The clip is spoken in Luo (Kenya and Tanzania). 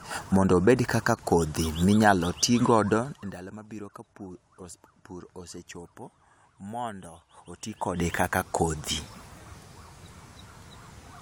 mondo obed kaka kodhi minyalo tigodo ndalo mabiro ka pur pur osechopo, mondo oti kode kaka kodhi.